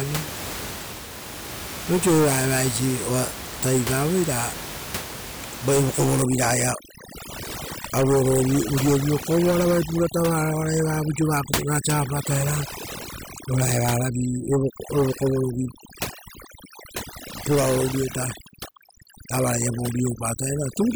paviei. Oiso vaa eva eisi oa tavipavoi ra evo kovoro viragai ia aue oro uriovio, kovo ara vai porata varao vavoiso maket uupasa avapataera, ora evaravi evo kovorovi puraoro uriota, ravara ia vori oupataera tuvutuvuke